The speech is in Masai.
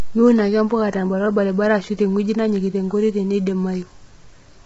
Miun ake mbuka tembata orbaribara arashu teng'ueji nanyikita enkitoi teneidimayu.